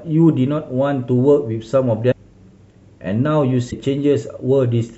you did not want to work with some of and now you've said changes were